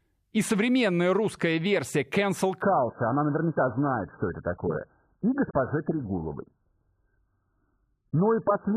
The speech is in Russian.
И современная русская версия cancel culture, она наверняка знает, что это такое. И госпоже Трегуловой. Но и последнее,